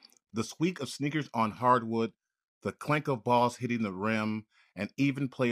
The squeak of sneakers on hardwood, the clank of balls hitting the rim, and even players